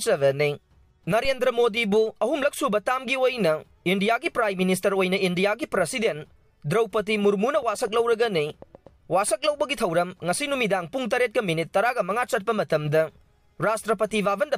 नरेंद्र मोदी बु अहमलक सूब ताम की इंडिया की प्राइम मिनीस्टर इंडिया की प्रेसीडेंट द्रौपदी मुर्मून वासक लौरगने वासक लौब की थौरम पुंग तरह मिनट तरह मंगा चटप राष्ट्रपति वावन